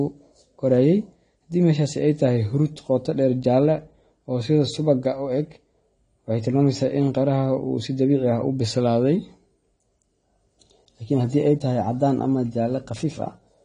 korayay. Haddii meeshaasi ay tahay huruud qoto dheer jaalle ah oo sida subagga u eg, waxay tilmaamaysaa in qaraha si dabiici ah u bislaaday. Laakiin haddii ay tahay caddaan ama jaalle khafiif ah,